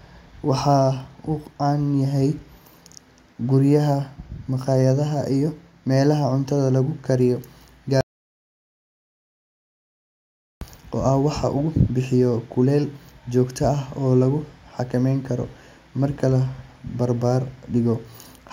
Waxa uu caan ka yahay guryaha, makhaayadaha, iyo meelaha cuntada lagu kariyo, gaar oo ah waxa uu bixiyaa kulayl joogto ah oo la xakameyn karo. Marka la barbar dhigo